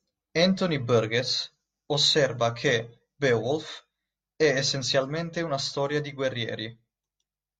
Anthony Burgess osserva che "Beowulf è, essenzialmente, una storia di guerrieri".